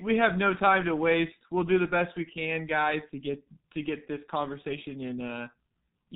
we have no time to waste. We'll do the best we can, guys, to get to get this conversation in uh you